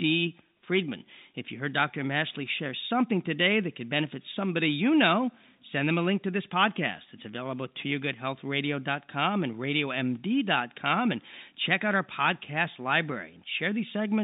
D. Friedman. If you heard Dr. Masley share something today that could benefit somebody you know, send them a link to this podcast. It's available at toyourgoodhealthradio.com and radiomd.com and check out our podcast library and share these segments